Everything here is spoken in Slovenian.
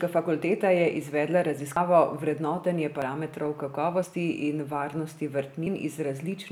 fakulteta je izvedla raziskavo vrednotenje parametrov kakovosti in varnosti vrtnin iz različnih